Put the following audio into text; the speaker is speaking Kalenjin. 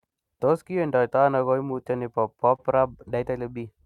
Tos kindiotono koimutioni bobrachydactyly type B ?